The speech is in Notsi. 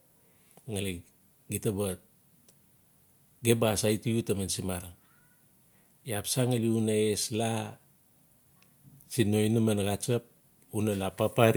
Ngali gita ba, gem ba asaiti iu taman semara. Iaa xap san ngali una ess la sin no inaman xatsap u na la papare.